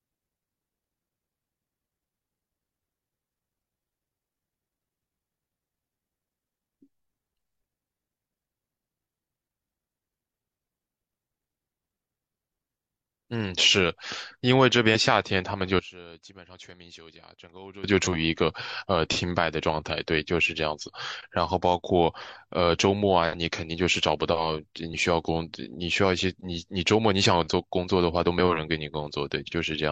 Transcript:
嗯，是，因为这边夏天他们就是基本上全民休假，整个欧洲就处于一个呃停摆的状态，对，就是这样子。然后包括呃周末啊，你肯定就是找不到你需要工，你需要一些你你周末你想做工作的话，都没有人给你工作，对，就是这